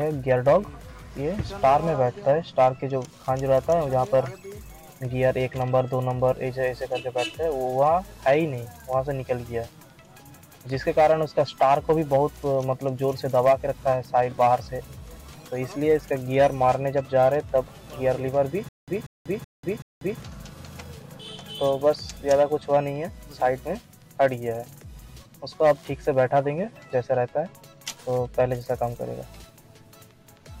है gear dog ये star में बैठता है स्टार के जो खांज रहता है जहाँ पर गियर एक नंबर दो नंबर ऐसे ऐसे करके बैठता है वो वहाँ है ही नहीं वहाँ से निकल गया जिसके कारण उसका स्टार को भी बहुत मतलब जोर से दबा के रखता है साइड बाहर से तो इसलिए इसका गियर मारने जब जा रहे तब गियर लीवर भी तो बस ज़्यादा कुछ हुआ नहीं है साइड में हट गया है उसको आप ठीक से बैठा देंगे जैसा रहता है तो पहले जैसा काम करेगा